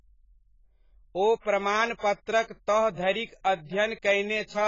ओ प्रमाणपत्रक तह धरिक अध्ययन कयने